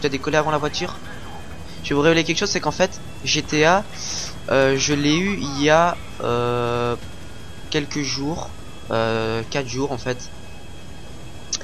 dois décoller avant la voiture. Je vais vous révéler quelque chose, c'est qu'en fait, GTA, euh, je l'ai eu il y a euh, quelques jours, euh, quatre 4 jours en fait.